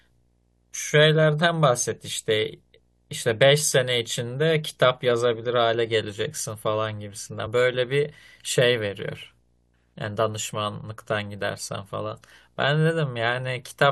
şu şeylerden bahset işte işte 5 sene içinde kitap yazabilir hale geleceksin falan gibisinden. Böyle bir şey veriyor. Yani danışmanlıktan gidersen falan. Ben dedim yani kitap